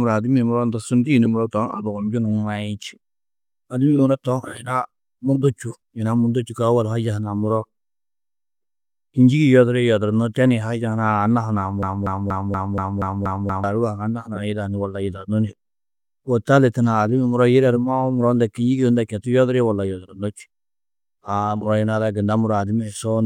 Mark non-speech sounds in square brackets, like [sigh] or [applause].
adimmi hi muro unda su ndû muro to hunã ha lugobnjunu ni maĩ či? Adimmi muro to hunã yina mundu čûo. Yina mundu čîkã owol haje hunã muro. Kînjigi yoduri, yodurunuú, teni haja anna hunã muro [unintelligible] anna hunã yida ni walla yidanú ni. Wô talit hunã adimmi yire du mawo muro unda kînjigi unda četu yodiri walla yodurunú či. Aã muro yina ada gunna muro adimmi su